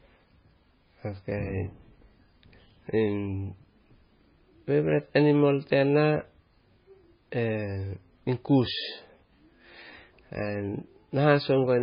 Peipret enimal tena in kus.